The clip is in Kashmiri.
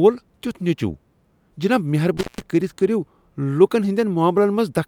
تیُتھ نیچُو ۔ جِناب مہربٲنی كرِتھ كرِو لوٗكن ہندین معاملن منز